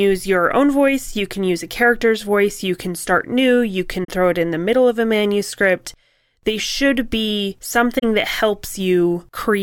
use your own voice, you can use a character's voice, you can start new, you can throw it in the middle of a manuscript. They should be something that helps you